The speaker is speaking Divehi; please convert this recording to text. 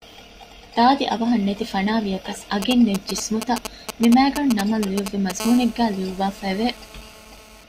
ދާދި އަވަހަށް ނެތިފަނާވިޔަކަސް އަގެއްނެތް ޖިސްމުތައް މި މައިގަނޑުނަމަށް ލިޔުއްވި މަޒުމޫނެއްގައި ލިޔުއްވާފައިވެ